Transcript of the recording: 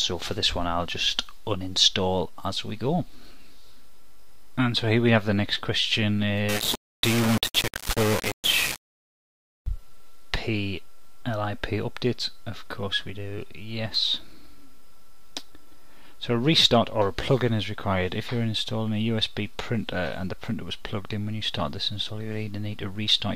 so for this one I'll just uninstall as we go and so here we have the next question is do you want to check for HP LIP updates of course we do yes so a restart or a plugin is required. If you're installing a USB printer and the printer was plugged in when you start this install, you either need to restart